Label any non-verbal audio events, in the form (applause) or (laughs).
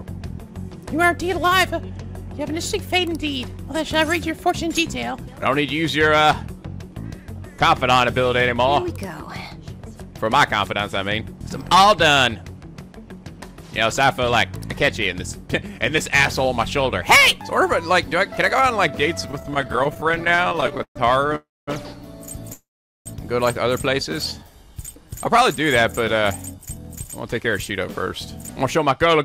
You are indeed alive. You have an interesting fate indeed. Well, then, shall I read your fortune in detail? I don't need to use your, uh, confidant ability anymore. Here we go. For my confidants, I mean. So I'm all done. You know, aside for, like, Akechi and this and (laughs) this asshole on my shoulder. Hey! So what if, like, do I, can I go out on, like, dates with my girlfriend now? Like, with Haru? Go to, like, other places? I'll probably do that, but, uh... I want to take care of Shido first. I want to show my girl a